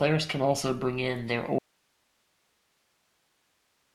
Players can also bring in their older